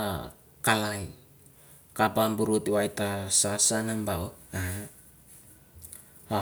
kalai, akap ba bur oit na sa sa namaut a